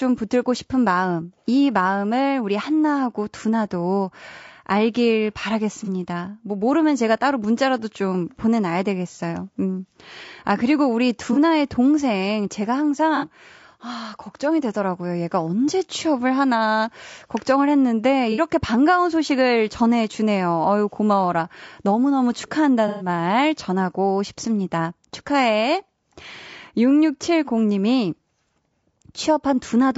좀 붙들고 싶은 마음, 이 마음을 우리 한나하고 두나도 알길 바라겠습니다. 뭐 모르면 제가 따로 문자라도 좀 보내놔야 되겠어요. 음. 아 그리고 우리 두나의 동생 제가 항상 아, 걱정이 되더라고요. 얘가 언제 취업을 하나 걱정을 했는데 이렇게 반가운 소식을 전해 주네요. 어유 고마워라. 너무너무 축하한다는 말 전하고 싶습니다. 축하해. 6670님이 취업한 두나